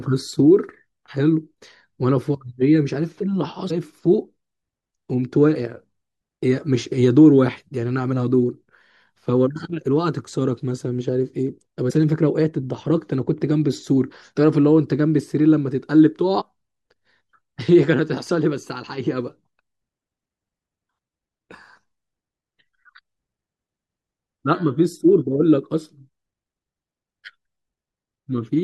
فيهاش سور حلو وانا فوق الغيه مش عارف ايه اللي حصل واقف فوق قمت واقع هي مش هي دور واحد يعني انا اعملها دور فهو مثلا الوقعه تكسرك مثلا مش عارف ايه طب بس انا فاكره وقعت اتدحرجت انا كنت جنب السور تعرف اللي هو انت جنب السرير لما تتقلب تقع هي كانت هتحصل لي بس على الحقيقه بقى لا مفيش سور بقول لك اصلا مفيش